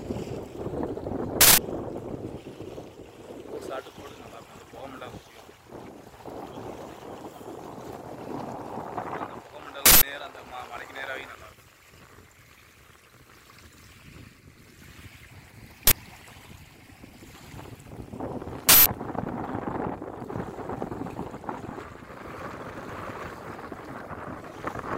அந்த மா மலைக்கு நேராகவே நல்லாயிருக்கும்